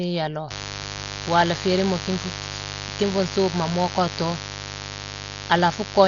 siiya loo. Woo a la féérine moo kine fuu-suu-kine fuu nsuubema. Moo kotto a la fuu